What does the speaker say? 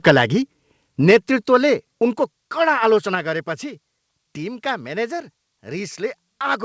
लागि नेतृत्वले उनको कडा आलोचना गरेपछि टिमका मेनेजर रिसले आगो